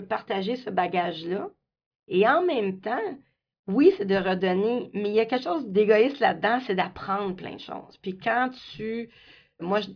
partager ce bagage-là? Et en même temps, oui, c'est de redonner, mais il y a quelque chose d'égoïste là-dedans, c'est d'apprendre plein de choses. Puis quand tu moi, je